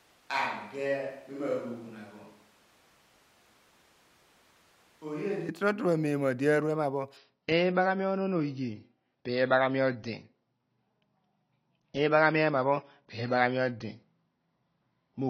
a gi mem aruukunapho oye d tro tro mem aru emu pho maghami ononoye pi ibaaghami emapho pi ibagumi odi